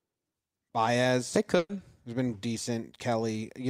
Baez. They could. Has been decent. Kelly. You